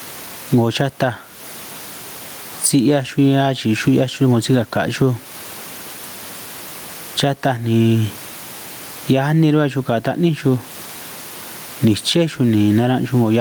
'Ngo chataj si 'hiaj chuj bin achi'i chuj 'ngo sikaka chuj, chataj ni hiaj anin rruba chuj ka taní chuj, ni ché chuj ni naran' chuj 'ngo